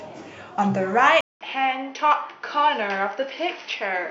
on the right hand top corner of the picture